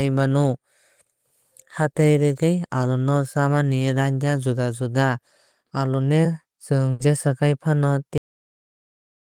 mano. Hatai rwgui alu no chama ni raida juda juda. Alu no chwng jesakhai fano tei